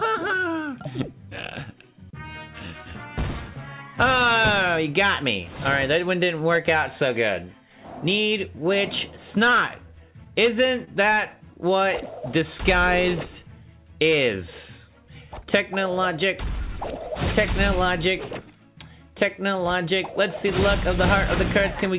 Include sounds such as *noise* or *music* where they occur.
Ah! *laughs* oh, you got me. Alright, that one didn't work out so good. Need which snot. Isn't that what disguise is? Technologic. Technologic. Technologic. Let's see the luck of the heart of the cards. Can we